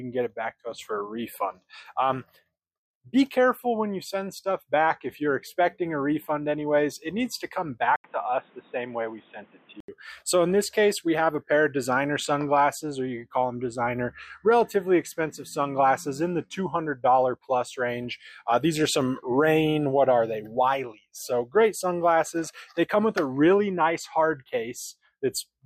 can get it back to us for a refund. Um, be careful when you send stuff back. If you're expecting a refund anyways, it needs to come back to us the same way we sent it to you. So in this case, we have a pair of designer sunglasses, or you could call them designer, relatively expensive sunglasses in the $200 plus range. Uh, these are some Raen, what are they? Wiley's. So great sunglasses. They come with a really nice hard case. It's